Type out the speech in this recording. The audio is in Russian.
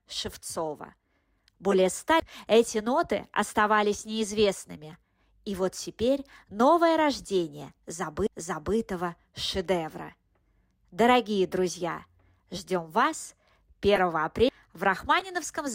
Шевцова. Более ста эти ноты оставались неизвестными. И вот теперь новое рождение забытого шедевра. Дорогие друзья, ждем вас – 1 апреля в Рахманиновском